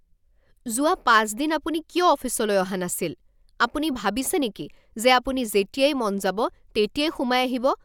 যোৱা পাঁচ দিন আপুনি কিয় অফিচলৈ অহা নাছিল? আপুনি ভাবিছে নেকি যে আপুনি যেতিয়াই মন যাব তেতিয়াই সোমাই আহিব